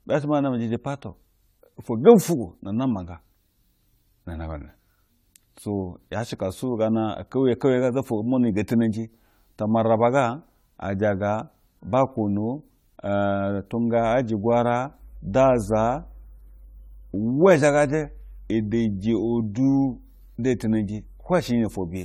bɛ zha shɛ ma ana bɛjɛjɛ pata o ofwo gembi ofwugwo na namanga ngaa nangana so, yaa she kaa so gana kewuye kewuye ga za ofwo namba ngee tenenji, tu mararaba gaa, ajaga bokono, ɛn, utunga, ajigwaro, daza uwa zhagajɛ. Edeje, odu de nteneji hwɛ shɛ ofwo biye.